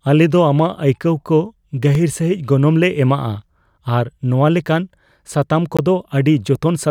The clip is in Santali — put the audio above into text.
ᱟᱞᱮ ᱫᱚ ᱟᱢᱟᱜ ᱟᱹᱭᱠᱟᱹᱣ ᱠᱚ ᱜᱟᱹᱦᱤᱨ ᱥᱟᱹᱦᱤᱡ ᱜᱚᱱᱚᱝ ᱞᱮ ᱮᱢᱟᱜᱼᱟ ᱟᱨ ᱱᱚᱶᱟ ᱞᱮᱠᱟᱱ ᱥᱟᱛᱟᱢ ᱠᱚᱫᱚ ᱟᱹᱰᱤ ᱡᱚᱛᱚᱱ